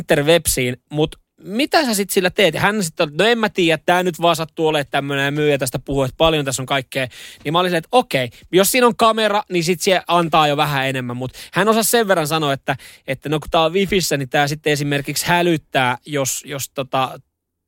interwebsiin, mutta mitä sä sitten sillä teet? hän sitten, no en mä tiedä, tämä nyt vaan sattuu olemaan tämmöinen ja myyjä tästä puhuu, että paljon tässä on kaikkea. Niin mä olin silleen, että okei, jos siinä on kamera, niin sitten se antaa jo vähän enemmän. Mutta hän osaa sen verran sanoa, että, että no kun tämä on wifissä, niin tämä sitten esimerkiksi hälyttää, jos, jos tota,